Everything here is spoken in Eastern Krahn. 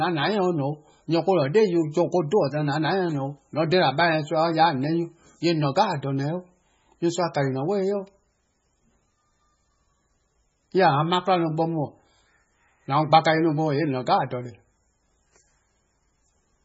an :dou'+ se 'de :ne 'o, nyor or-: ne 'no na-' or 'dhu :or za 'o, an :dou'+ se 'de :ne 'o, :mor :on :dhe-dih :an bale nyorsoa or ya 'de an 'neh 'weh, :yee' :on :ne dha 'jeh :neh 'o. Nyorsoa kani: an way neh 'o. Eh :se an mu makpla 'i bo mu, :an mu gbali 'i bo mu :yee' on :ne :dha :deh.